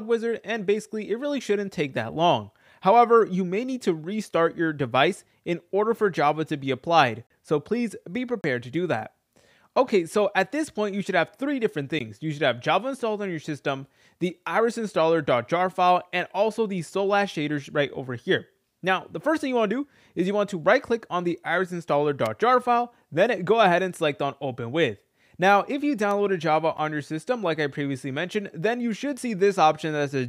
wizard and basically it really shouldn't take that long. However, you may need to restart your device in order for Java to be applied, so please be prepared to do that. Okay, so at this point, you should have three different things. You should have Java installed on your system, the iris installer.jar file, and also the Solas shaders right over here. Now, the first thing you want to do is you want to right click on the iris installer.jar file, then go ahead and select on open with. Now, if you downloaded Java on your system, like I previously mentioned, then you should see this option that says